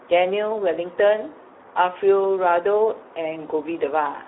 Daniel Wellington Alfio Raldo and